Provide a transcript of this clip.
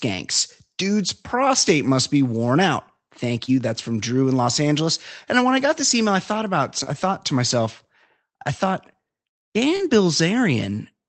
skanks. Dude's prostate must be worn out. Thank you. That's from Drew in Los Angeles. And when I got this email, I thought about, I thought to myself, I thought Dan Bilzerian